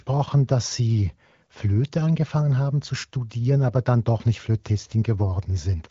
gesprochen, dass Sie Flöte angefangen haben zu studieren, aber dann doch nicht Flötistin geworden sind.